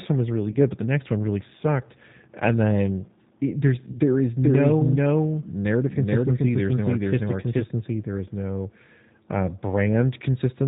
one was really good, but the next one really sucked," and then it, there's there is no narrative consistency, there's no artistic consistency, there is no uh, brand consistency.